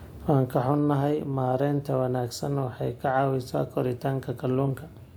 Waan ka xunahay, maaraynta wanaagsan waxay ka caawisaa koritaanka kalluunka.